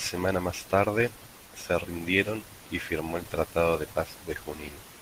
semana más tarde, se rindieron y firmó el tratado de paz de Junín.